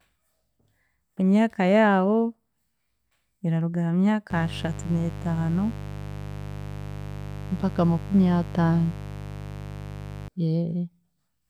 Emyaka yaabo eraruga ahamyaka ashatu n’etaano mpaka makunyataano.